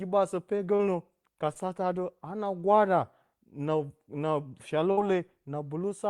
giɓa a sɨ pe gǝtɨnǝ, ka satǝ atɨ, a na gwa da, na, na shalǝw le, na bɨlu sa